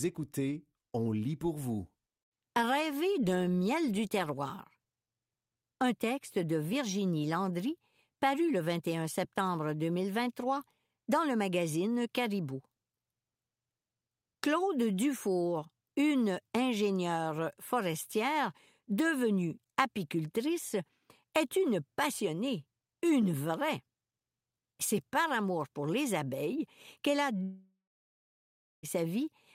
écoutez, on lit pour vous. Rêver d'un miel du terroir. Un texte de Virginie Landry, paru le 21 septembre 2023 dans le magazine Caribou. Claude Dufour, une ingénieure forestière devenue apicultrice, est une passionnée, une vraie. C'est par amour pour les abeilles qu'elle a sa vie